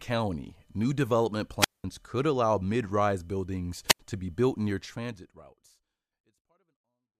County, new development plans could allow mid rise buildings to be built near transit routes. It's part of an ongoing